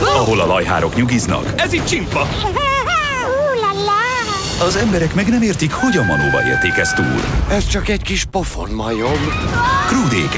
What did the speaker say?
Ahol a lajhárok nyugiznak. Ez itt csimpa! Az emberek meg nem értik, hogy a manóba érték ezt túl. Ez csak egy kis pofon majom. Krúdék